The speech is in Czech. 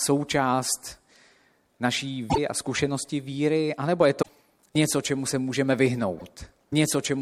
součást naší a zkušenosti víry, anebo je něco, čemu se můžeme vyhnout? Něco, čemu